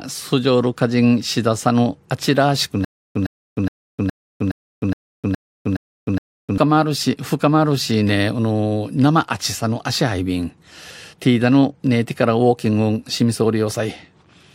あ素性るじんしださのあちらしくな深まるし深まるしねあの生あちさのあしはいびん。ティーダのねーティからウォーキングしみそうりよさい